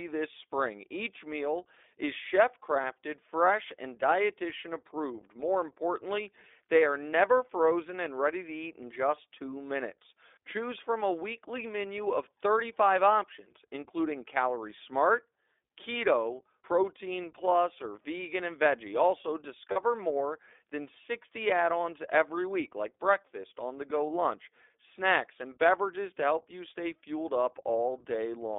this spring. Each meal is chef crafted, fresh, and dietitian approved. More importantly, they are never frozen and ready to eat in just two minutes. Choose from a weekly menu of 35 options, including Calorie Smart, Keto, Protein Plus, or Vegan and Veggie. Also, discover more than 60 add ons every week, like breakfast, on the go lunch, snacks, and beverages to help you stay fueled up all day long.